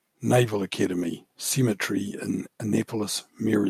Naval Academy Cemetery in Annapolis,